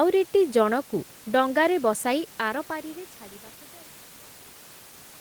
ନାଉରୀଟି ଜଣକୁ ଡଙ୍ଗାରେ ବସାଇ ଆରପାରିରେ ଛାଡ଼ିବାକୁ ଯାଇ ନଦୀ ମଝିରେ